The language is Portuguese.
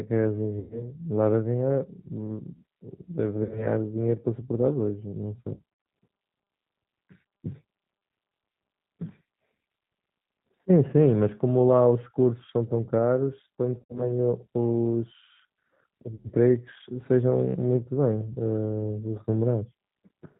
que és engenheiro, lá deve ganhar, hum, deve ganhar dinheiro para suportar dois, não sei. Sim, sim, mas como lá os cursos são tão caros, suponho que também o- os, os empregos sejam muito bem eh, remunerados.